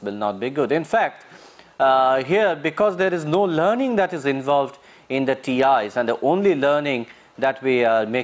will not be good. In fact, uh, here because there is no learning that is involved in the TIs and the only learning that we are